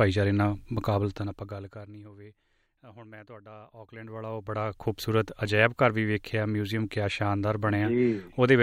ਭਾਈਚਾਰੇ ਨਾਲ ਮੁਕਾਬਲਤਨ ਆਪਾਂ ਗੱਲ ਕਰਨੀ ਹੋਵੇ ਹੁਣ ਮੈਂ ਤੁਹਾਡਾ ਆਕਲੈਂਡ ਵਾਲਾ ਉਹ ਬੜਾ ਖੂਬਸੂਰਤ ਅਜਾਇਬ ਘਰ ਵੀ ਵੇਖਿਆ ਮਿਊਜ਼ੀਅਮ ਕਿਆ ਸ਼ਾਨਦਾਰ ਬਣਿਆ ਉਹਦੇ ਵਿੱਚ